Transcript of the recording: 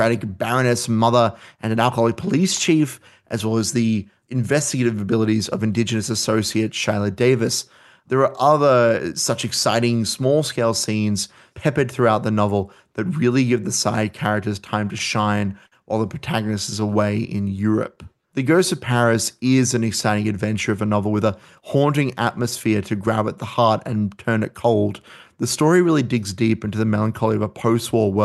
baroness mother and an alcoholic police chief, as well as the investigative abilities of Indigenous associate Shyla Davis. There are other such exciting small scale scenes peppered throughout the novel that really give the side characters time to shine while the protagonist is away in Europe. The Ghost of Paris is an exciting adventure of a novel with a haunting atmosphere to grab at the heart and turn it cold. The story really digs deep into the melancholy of a post war